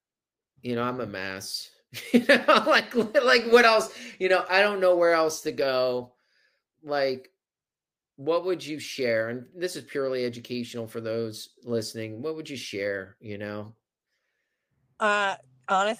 you know, I'm a mess. you know, like like what else? You know, I don't know where else to go. Like, what would you share? And this is purely educational for those listening. What would you share? You know. Uh, honestly,